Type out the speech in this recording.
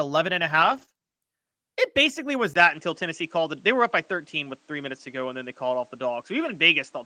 11 and a half. It basically was that until Tennessee called it. They were up by 13 with three minutes to go, and then they called off the dog. So even Vegas thought Tennessee